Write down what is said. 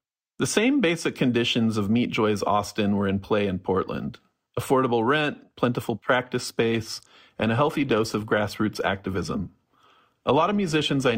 The same basic conditions of Meat Joy's Austin were in play in Portland affordable rent, plentiful practice space, and a healthy dose of grassroots activism. A lot of musicians I